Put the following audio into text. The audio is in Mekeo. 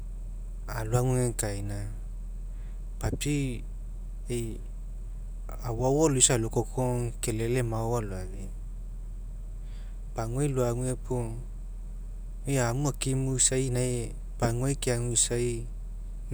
aloagu agekaina alma. Papiau e'i e'i aoaoa aloisai alokoko aga kelele mao aloafia eoma paguai loagu puo oi amu akimu isai inae paguai keagu isa inae